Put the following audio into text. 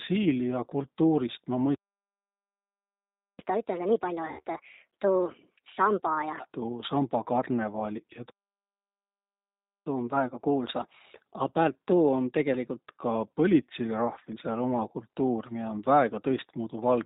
Brasiilia kultuurist ma mõista üteldäq niipall'o, et tuu samba ja tuu sambakarnõvaliq ja tuu um väega kuulsa. A päält tuu um tegeligult ka põlitsil rahvil sääl uma kultuur, miä um väega tõstmuudu